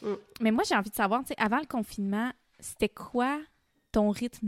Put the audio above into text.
Mm. Mais moi, j'ai envie de savoir, avant le confinement, c'était quoi ton rythme